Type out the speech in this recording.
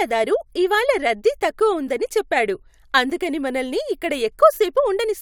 ఇవాళ్ళ రద్దీ తక్కువ ఉందని చెప్పాడు. అందుకని మనల్ని ఇక్కడ ఎక్కువసేపు